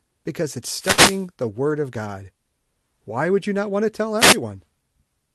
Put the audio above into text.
because it's studying the Word of God. Why would you not want to tell everyone?